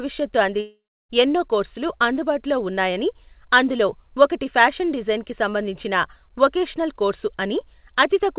భవిష్యత్తు అందించే ఎన్నో కోర్సులు అందుబాటులో ఉన్నాయని, అందులో ఒకటి ఫ్యాషన్ డిజైన్‌కి సంబంధిన వొకేషనల్ కోర్సు అని, అతి తక్కువ